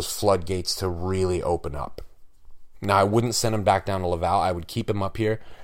floodgates to really open up. Now, I wouldn't send him back down to Laval. I would keep him up here.